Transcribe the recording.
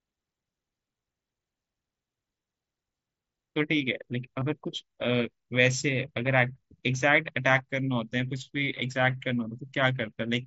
तो ठीक है लेकिन अगर कुछ अ, वैसे अगर एग्जैक्ट अटैक करना होता है कुछ भी एग्जैक्ट करना होता है तो क्या करता है लाइक